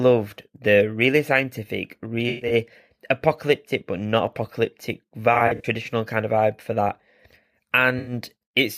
loved the really scientific, really apocalyptic, but not apocalyptic vibe, traditional kind of vibe for that. And it's